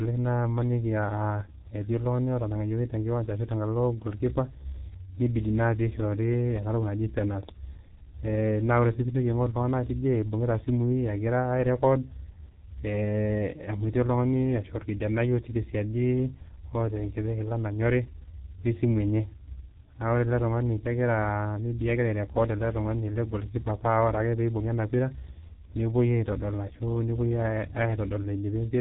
oleng' naa imaniki aa eti oltung'ani otanang'ayioki te nkiwanja ashu tenkalo goal keeper nibidi naa piishoori ena toki naji penalt. Ee naa ore sii piintoki aing'or iltung'anak tidie, ibung'ita simui egira airecord ee amu eti oltung'ani ashu orkijanai otii te siadi oota enkiti kila nanyori we esimu enye naa ore ele tung'ani kegiraa maybe kegira airecord ele tung'ani ele goalkeeper paa ore ake piibung'a ena pira nepuoi aitodol ashu nepuoi ai aitodol idipa empira,